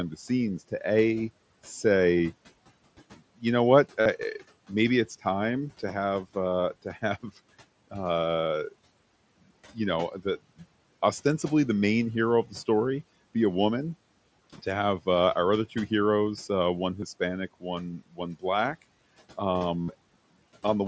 the scenes to a say, you know what, uh, maybe it's time to have uh, to have uh, you know the ostensibly the main hero of the story be a woman, to have uh, our other two heroes, uh, one Hispanic, one one black. Um, on the